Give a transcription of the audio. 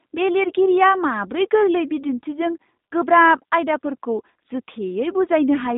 बे लिरगिरिया माब्रै गोरलै बिदिन्थिजों गोब्राब आयदाफोरखौ जुथेयै बुजायनो हायो!